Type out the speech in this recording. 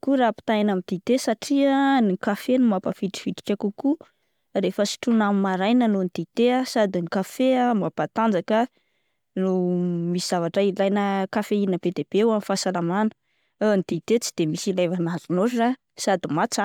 kokoa raha ampitahaina dite satria ny kafe no mampahavitrivitrika kokoa rehefa sotrina amin'ny maraina noho ny dité sady ny kafe ah mampatanjaka no misy zavatra ilaina kafeina be dia be ao amin'ny fahasalamana, ny dité tsy de misy ilaivana azy loatra sady matsatso